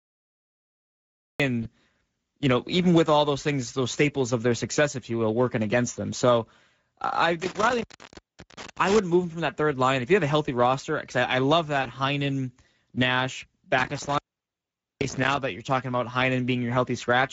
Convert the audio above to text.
So win you know, even with all those things, those staples of their success, if you will, working against them. So I think would move him from that third line. If you have a healthy roster, because I, I, love that Heinen, Nash, Backes that you're talking about Heinen being your healthy scratch